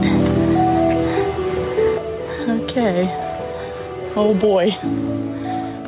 Okay. Oh boy.